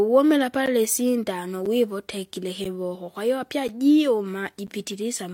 upuwumila pala isindano wiva utekire ikivoko kwahiyo apyajiuma, jipitilisa